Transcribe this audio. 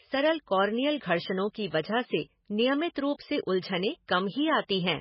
सरल कॉर्नियल घर्षणों की वजह से नियमित रूप से उलझनें कम ही आती हैं।